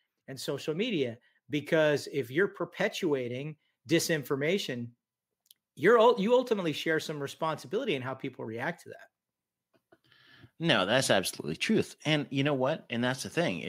and social media. Because if you're perpetuating disinformation, you're you ultimately share some responsibility in how people react to that. No, that's absolutely truth. And you know what? And that's the thing